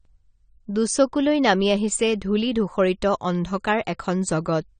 দুচকুলৈ নামি আহিছে ধূলি ধূসৰিত অন্ধকাৰ এখন জগত